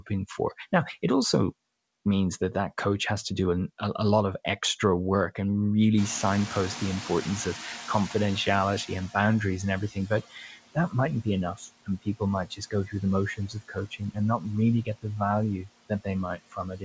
hoping for. Now, it also means that that coach has to do an, a, a, lot of extra work and really signpost the importance of confidentiality and boundaries and everything. But that mightn't be enough. And people might just go through the motions of coaching and not really get the value that they might from it if there